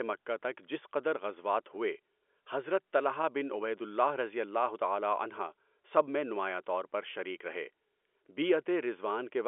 مکہ تک جس قدر غزوات ہوئے، حضرت طلحہ بن عُبَیدُ اللہ رضی اللہ تعالیٰ عنہ سب میں نمایاں طور پر شریک رہے، بیعتِ رضوان کے